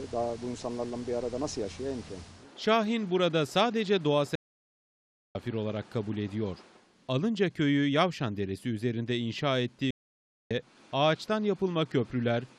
daha bu insanlarla bir arada nasıl yaşayayım ki? Şahin burada sadece doğa sever misafir olarak kabul ediyor. Alınca köyü Yavşan Deresi üzerinde inşa ettiği evde ağaçtan yapılma köprüler,